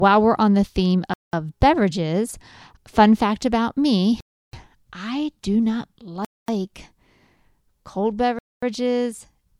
while we're on the theme of beverages, fun fact about me I do not like cold beverages.